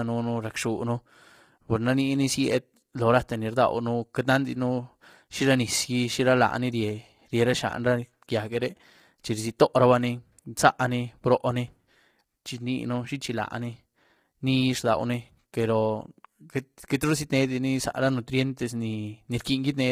rac´xuën, pur raniní zied loórate ni rdauën, queitynandíën xirá nyis gí xirá laní ríe-ríehra xan ra gyiagé re, chi zyietoorabaní nzaní, broóní chi rnieën zhichílaní, nizh rdauní, pero queit-queityru ziét´nediní za´ ra nutrientes ni-ni rquieny gyiedneraní